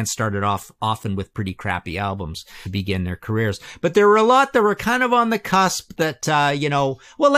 start started off often with pretty crappy albums begin their careers. But there were a lot that were kind of on the cusp that uh, you know. Well, let